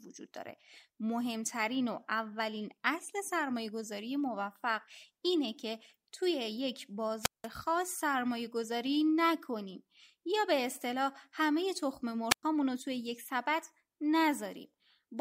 وجود داره. مهمترین و اولین اصل سرمایه گذاری موفق اینه که توی یک بازار خاص سرمایه گذاری نکنیم یا به اصطلاح همه تخم مرغامون رو توی یک سبد نذاریم با